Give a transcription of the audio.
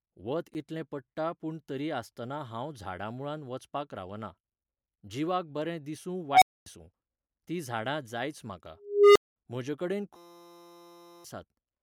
वत इतलें पडटा पूण तरी आसतना हांव झाडां मुळांत वचपाक रावना. जिवाक बरें दिसूं दिसूं. ती झाडां जायच म्हाका. म्हजे कडेन खूब आसात.